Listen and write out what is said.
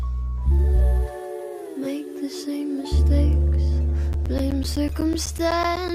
circumstance,